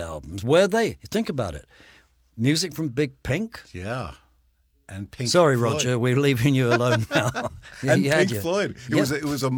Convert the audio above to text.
albums. Where they think about it, music from Big Pink. Yeah and Pink. Sorry, Floyd. Roger, we're leaving you alone now. yeah, and Pink Floyd. It yeah. was a, it was a